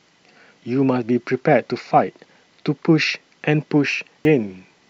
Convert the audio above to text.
you must be prepared to fight to push and push again